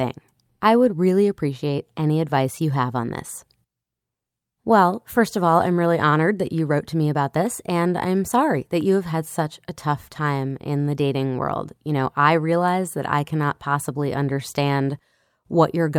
thing? I would really appreciate any advice you have on this. Well, first of all, I'm really honored that you wrote to me about this, and I'm sorry that you have had such a tough time in the dating world. You know, I realize that I cannot possibly understand what you're